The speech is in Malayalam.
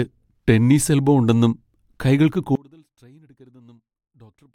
ടെന്നീസ് എൽബോ ഉണ്ടെന്നും കൈകൾക്ക് കൂടുതൽ സ്ട്രെയിൻ എടുക്കരുതെന്നും ഡോക്ടർ